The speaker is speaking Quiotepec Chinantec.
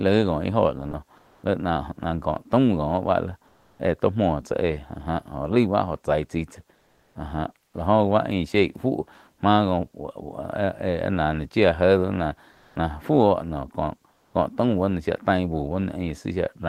laih có ih óho la noh laig na-na có taum ngoh báh éh tó muoh tsáh éh áh jág joh laí báh joh chái tsai tsáh áh ja la joh bán ain shieí fu máh oh, éh áh nah noh chía jéh do áh náh. Náh fúo joh co taum báh shía tain buh bá noh ain tsi shía